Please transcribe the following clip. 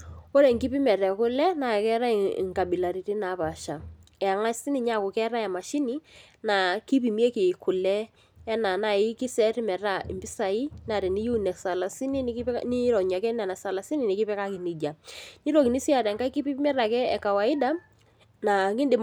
Ore entipimit ekule naa keetai enkabilaritin naapasha, enkasi ninye aaku keetai emashini naa kipimieki kule enaa naai kiseeti metaa impisai naa teniyieu inesalasini niirony ake nena esalasini nikipikaki nejia. Nitokini sii aata enkae kipimiet ekawaida naakidimi